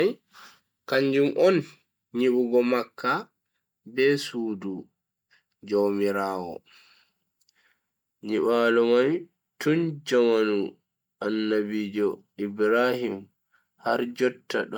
kanjum on nyibugo makka be sudu jaumiraawo. nyibaalu mai tun jamanu anabijo Ibrahim har jotta